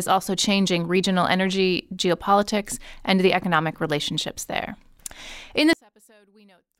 is also changing regional energy, geopolitics, and the economic relationships there. In this episode, we note